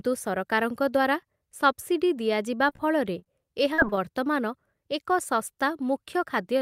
ସରକାରଙ୍କ ଦ୍ୱାରା ସବ୍‌ସିଡି ଦିଆଯିବା ଫଳରେ ଏହା ବର୍ତ୍ତମାନ ଏକ ଶସ୍ତା ମୁଖ୍ୟ ଖାଦ୍ୟରେ